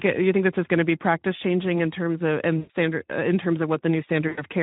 Do uh, you think this is going to be practice changing in terms of and standard uh, in terms of what the new standard of care